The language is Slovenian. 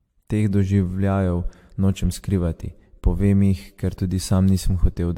Teh doživljajev nočem skrivati, povem jih, ker tudi sam nisem hotel,